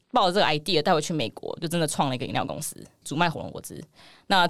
抱着这个 idea 带回去美国，就真的创了一个饮料公司，主卖火龙果汁。那